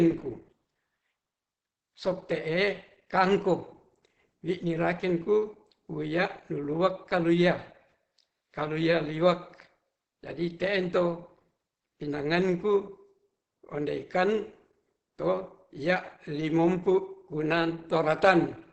sop te'e kangkong wiirakenku wuya luluwak kalduya, kalduya liwak jadi kento pinanganku ondeikan to ya limompu konan torata.